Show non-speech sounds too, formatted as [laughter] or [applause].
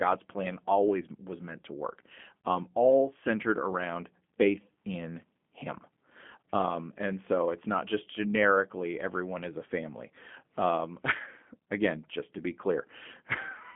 God's plan always was meant to work, um, all centered around faith in Him. Um, and so it's not just generically everyone is a family. Um, [laughs] Again, just to be clear,